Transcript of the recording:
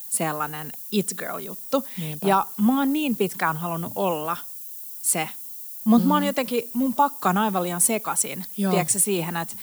sellainen it girl juttu. Niinpä. Ja mä oon niin pitkään halunnut olla se. Mutta mm. Mm-hmm. mä oon jotenkin, mun pakka on aivan liian sekasin. Tiedätkö siihen, että